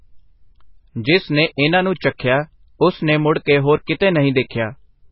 ਜਿਸ ਨੇ ਇਨ੍ਹਾਂ ਨੂੰ ਚਖਿਆ, ਉਸ ਨੇ ਮੁੜ ਕੇ ਹੋਰ ਕਿਤੇ ਨਹੀਂ ਦੇਖਿਆ!